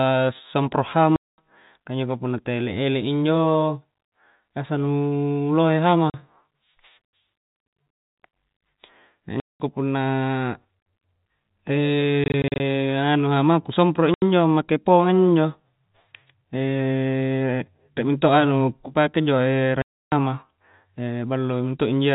a sempro hama, ka injo ka punna ta ele-ele injo biasa nu lohe hama e ka punna angnganu hama ku sempro' injo-njo make pong a injo-njo rie mentok anu ku pke injo hama ballo mento injia